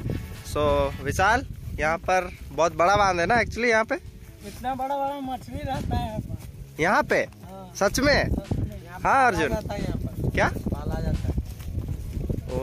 सो विशाल यहाँ पर बहुत बड़ा बांध है ना एक्चुअली यहाँ पे इतना बड़ा बड़ा मछली रहता है यहाँ पे हाँ। सच में हाँ अर्जुन क्या पाला जाता है